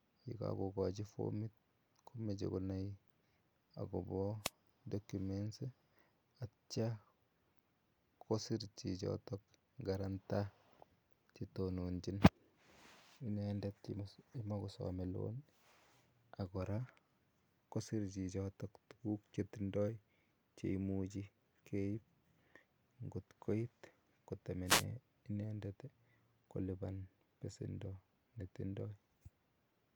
yekokochi formit komoche konai akobo document ak ityo kosir chichotok karantaa chetonojin inendet yemokosome loan ak koraa kosir chichotok tuguk chetindo cheimuche keib ngot koit kotemenee inendet koliban besendo netindoi.